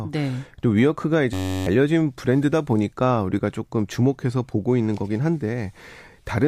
네. 또 위어크가 이제 알려진 브랜드다 보니까 우리가 조금 주목해서 보고 있는 거긴 한데 다른